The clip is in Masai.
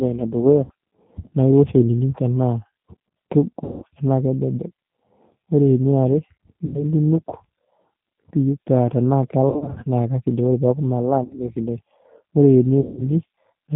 ene dukuya naa wish aininig tenaa kegol tenaa kebebek ore eniare naa inunuk pidol tenaa keelaa enaa melaa ore paa melaa naa, ninye esidai ore ene uni